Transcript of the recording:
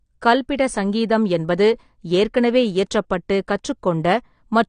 கல்பிட சங்கீதம் என்பது ஏற்கனவே இயற்றப்பட்டு, கற்றுக்கொண்ட